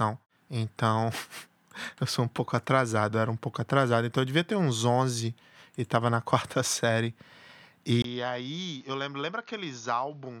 Então, eu sou um pouco atrasado, eu era um pouco atrasado. Então, eu devia ter uns 11 e tava na quarta série. E aí, eu lembro, lembra aqueles álbuns